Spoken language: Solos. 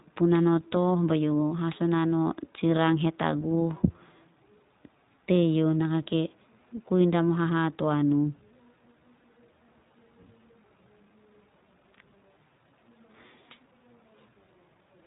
puna no tooh, bai youh hasona na tsi rang hetaguh. Teyouh naka ke kui da mo hahatoan nuh.